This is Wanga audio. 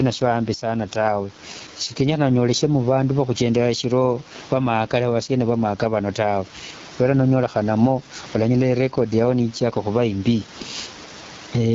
nasho ambi tawe, shikenya onyorekhe muvandu vakhukenda shiro masini kama vano tawe, khuvera nonyorekhanamo walanyola irekodi yao nichaka khuva imbi